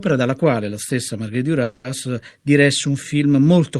dalla quale la stessa Marguerite Duras diresse un film molto